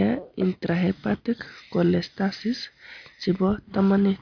Intrahepatic cholestasis chebo tomonet?